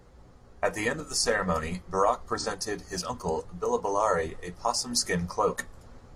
At the end of the ceremony Barak presented his uncle, Billibellary, a possumskin cloak.